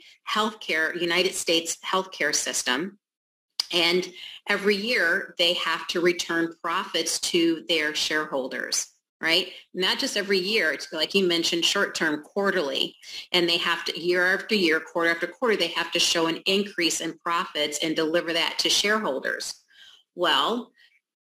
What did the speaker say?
healthcare, United States healthcare system. And every year they have to return profits to their shareholders right? Not just every year. It's like you mentioned, short-term, quarterly, and they have to year after year, quarter after quarter, they have to show an increase in profits and deliver that to shareholders. Well,